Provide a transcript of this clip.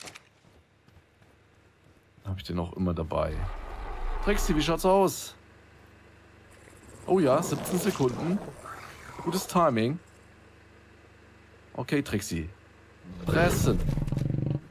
Dann Habe ich den auch immer dabei. Trixie, wie schaut's aus? Oh ja, 17 Sekunden. Gutes Timing. Okay, Trixie. Pressen.